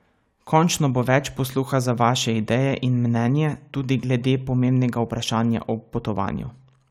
Končno bo več posluha za vaše ideje in mnenje, tudi glede pomembnega vprašanja o potovanju.